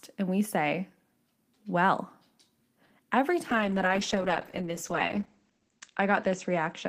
and we say, well, every time that I showed up in this way, I got this reaction.